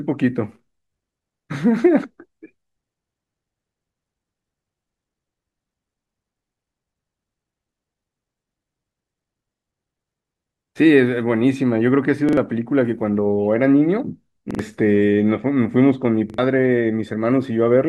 poquito. Sí, es es buenísima. Yo creo que ha sido la película que cuando era niño, este, nos, fu- nos fuimos con mi padre, mis hermanos y yo a